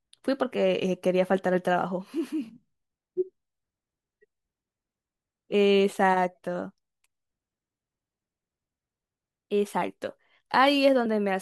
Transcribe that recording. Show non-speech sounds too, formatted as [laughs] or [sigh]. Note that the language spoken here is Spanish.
Fui porque eh, quería faltar al trabajo. [laughs] Exacto, exacto. Ahí es donde me